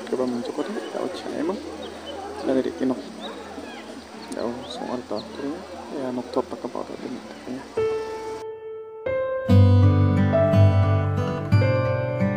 cái bằng mình cho có thể tao chạy mang là dari cái ya nóc top pakai bawa cái